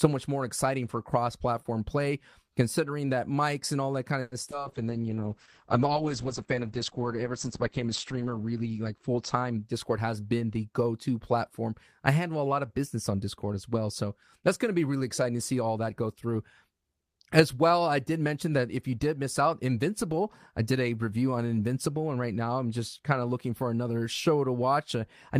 much more exciting for cross platform play, considering that mics and all that kind of stuff. And then, you know, I'm always was a fan of Discord ever since I became a streamer, really like full time. Discord has been the go to platform. I handle a lot of business on Discord as well. So that's going to be really exciting to see all that go through. As well, I did mention that if you did miss out, Invincible, I did a review on Invincible, and right now I'm just kind of looking for another show to watch. Uh, I